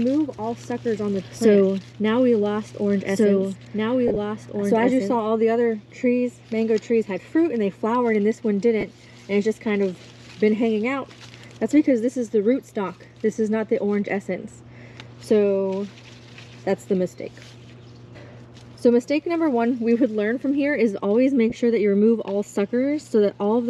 remove all suckers on the plant so now we lost orange essence so as you saw, all the other trees, mango trees, had fruit and they flowered and this one didn't. And it's just kind of been hanging out. That's because this is the root stock. This is not the orange essence. So that's the mistake. So mistake number one we would learn from here is always make sure that you remove all suckers so that all of the